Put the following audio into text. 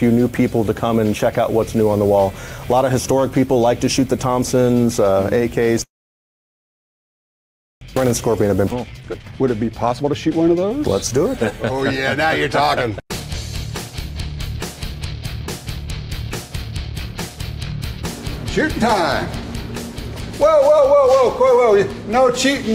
few new people to come and check out what's new on the wall. A lot of historic people like to shoot the Thompsons, uh, AKs. Bren and Scorpion have been Cool. Good. Would it be possible to shoot one of those? Let's do it. oh, yeah, now you're talking. Shooting time. Whoa, whoa, whoa, whoa, whoa, whoa. No cheating